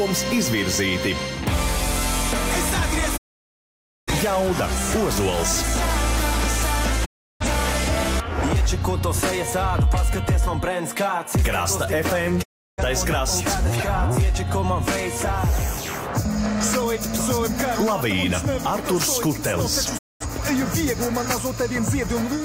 izvirzīti. Jauda, Ozols. Iečiko to sejas ādu, paskaties man brends kāds. Krasta FM, kreisais krasts. Iečiko man veids ādu.